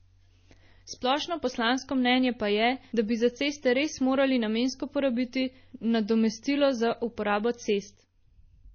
Splošno poslansko mnenje pa je, da bi za ceste res morali namensko porabiti nadomestilo za uporabo cest.